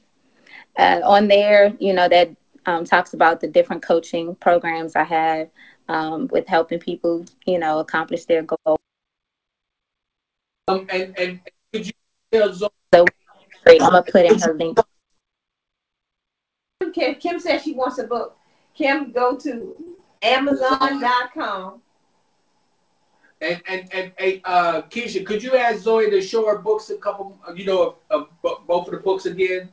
Uh, on there, you know that um, talks about the different coaching programs I have um, with helping people, you know, accomplish their goals. Um, and, and could you tell so great. I'm gonna put in her link. Kim, Kim says she wants a book. Kim, go to Amazon.com. And and and, and uh, Kesha, could you ask Zoey to show her books a couple? You know, of, of both of the books again.